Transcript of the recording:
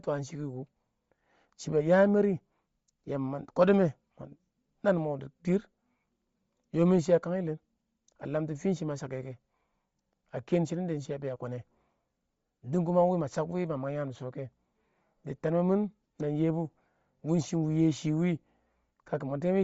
kɪ shɪ ba mɛrɪ ya mang kidsme nen mʊ dɪ dɪrr yɪ ma shɪ a kang yɪlɪn a llamtin fɪn shɪ ma chaks a keen shiɪdɔʊ da asbae a kan nɛ dɪng wɪɪn ma shak ma mang yam dɪ shaka dɪ tɛnbʊn mɪn nan yɛbʊ iɪng yɛ shɪ wʊ